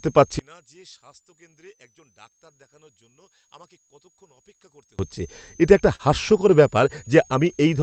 পারছি না যে স্বাস্থ্যকেন্দ্রে একজন ডাক্তার দেখানোর জন্য আমাকে কতক্ষণ অপেক্ষা করতে হয়েছে! এটা একটা হাস্যকর ব্যাপার যে আমি এই